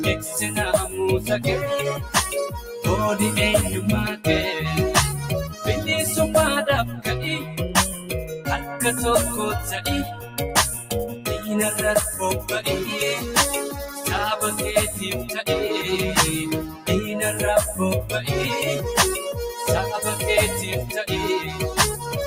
k s i n a m u s a k e b o o i e n y u m a a e